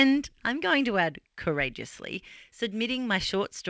and I'm going to add courageously, submitting my short